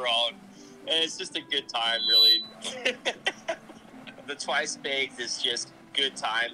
all, and it's just a good time, really. the twice baked is just good times